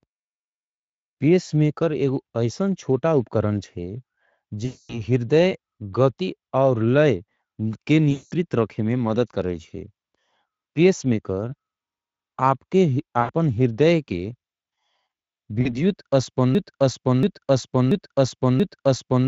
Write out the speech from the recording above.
प्येस्मेकर एक ऐसान चोटा उपकरण झे, हिर्दय गती और लय के नियंत्रित रखे में मदद करेजे। प्येस्मेकर आपके आपन हिर्दय के विध्यूत अस्पंदन